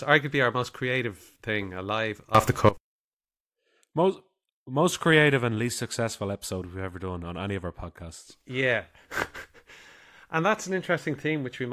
arguably our most creative thing, alive off the cuff. Most most creative and least successful episode we've ever done on any of our podcasts. Yeah, And that's an interesting theme which we